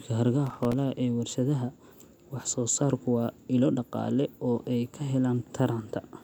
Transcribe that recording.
hargaha xoolaha ee warshadaha wax soo saarku waa ilo dhaqaale oo ay ka helaan taranta.